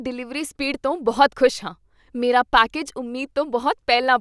Delivery speed ਤੋਂ ਬਹੁਤ ਖੁਸ਼ ਹਾਂ। ਮੇਰਾ ਪੈਕੇਜ ਉਮੀਦ ਤੋਂ ਬਹੁਤ ਪਹਿਲਾਂ